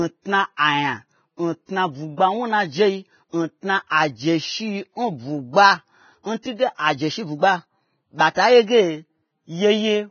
ntna. anya ntna bwugbawnu nnajei ntna ajeshi n bwugba ntunge ajeshi n bwugba. ɓata yege yeye